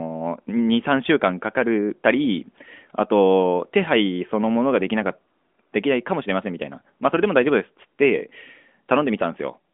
のー、23週間かかるたりあと手配そのものができなかった、できないかもしれませんみたいなまあそれでも大丈夫ですっつって頼んでみたんですよ